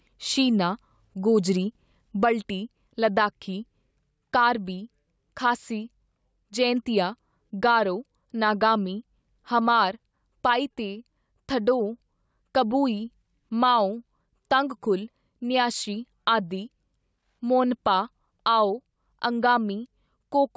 Sheena, Gojri, Balti, Ladakhi, Karbi, Khasi, Jaintia, Garo, Nagami, Hmar, Paite, Thadou, Kabui, Mao, Tangkhul, Nyishi, Adi, Monpa, Ao, Angami,